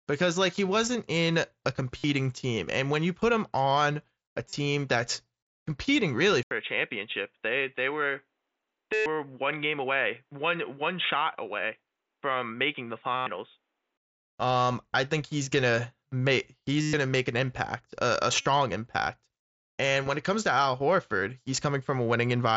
because like he wasn't in a competing team, and when you put him on a team that's competing really for a championship, they they were were one game away, one one shot away from making the finals. Um, I think he's gonna make he's gonna make an impact, a, a strong impact. And when it comes to Al Horford, he's coming from a winning